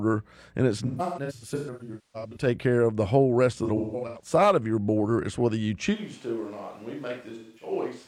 and it's not necessarily your job to take care of the whole rest of the world outside of your border. It's whether you choose to or not, and we make this choice.